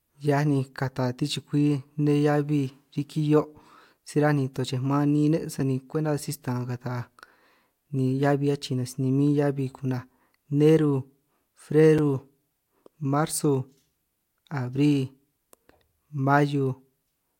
Hiaj ni kata ti-chukwi nej heabi riki hio' si ráj ni to che maan niin' nej sani kwenta si-sta'anj kata ni heabi achii sinin min heabi ku'naj. Neru, freru, marsu, abri, mayu,